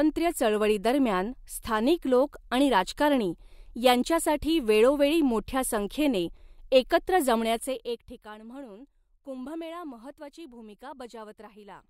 चळवळी दरम्यान, स्थानिक लोक आणि राजकारणी यांच्यासाठी वेळोवेळी मोठ्या संख्येने एकत्र जमण्याचे एक ठिकाण म्हणून 'कुंभमेळा' महत्त्वाची भूमिका बजावत राहिला.